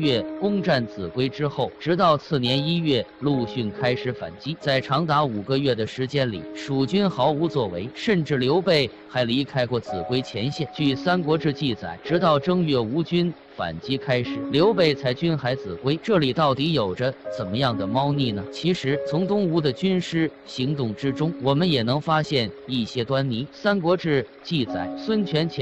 月攻占子规之。之后，直到次年一月，陆逊开始反击。在长达五个月的时间里，蜀军毫无作为，甚至刘备还离开过秭归前线。据《三国志》记载，直到正月，吴军。反击开始，刘备才军海子规，这里到底有着怎么样的猫腻呢？其实从东吴的军师行动之中，我们也能发现一些端倪。《三国志》记载，孙权